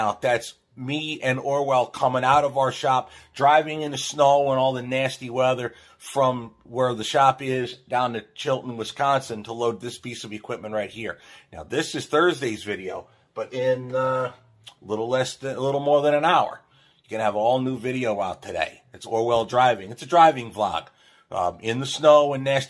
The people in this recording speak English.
out. That's me and Orwell coming out of our shop, driving in the snow and all the nasty weather from where the shop is down to Chilton, Wisconsin to load this piece of equipment right here. Now, this is Thursday's video, but in uh, a little less than, a little more than an hour, you can have all new video out today. It's Orwell driving. It's a driving vlog. Um, in the snow and nasty